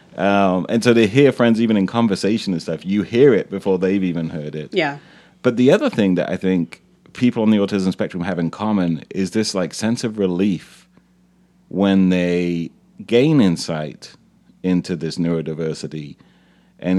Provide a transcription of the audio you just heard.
Um, and so to hear friends even in conversation and stuff, you hear it before they've even heard it. Yeah. But the other thing that I think people on the autism spectrum have in common is this like sense of relief when they gain insight into this neurodiversity and